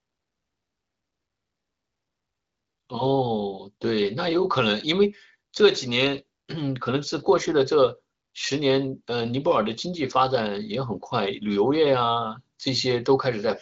哦，对，那有可能，因为这几年，可能是过去的这十年，呃，尼泊尔的经济发展也很快，旅游业啊，这些都开始在